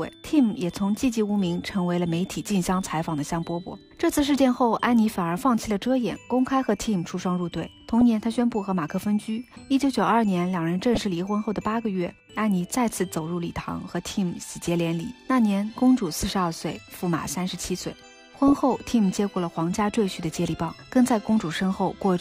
位 Tim 也从寂寂无名成为了媒体竞相采访的香饽饽。这次事件后，安妮反而放弃了遮掩，公开和 Tim 出双入对。同年，她宣布和马克分居。一九九二年，两人正式离婚后的八个月，安妮再次走入礼堂和 Tim 喜结连理。那年，公主四十二岁，驸马三十七岁。婚后 t i m 接过了皇家赘婿的接力棒，跟在公主身后过